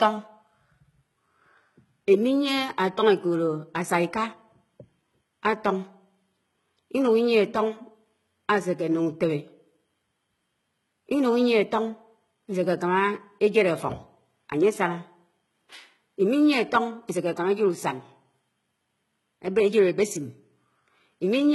Iḿiyié átọ́n éko̱lo̱ ásái̱ká, áton Inun Iyie átọn asèkè ánem̱ utébé, Inún Iyié áton eséké ekámá éjẹd áton ánye ásáná, Imiyíe áto̱n eséké ekáṉá ejed usáṉ ejed abesin, Ím̱yiyiè